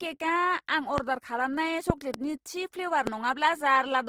केकआ आं अर्डार खालामनाय चकलेटनि थि फ्लेवार नङाब्ला जार्ला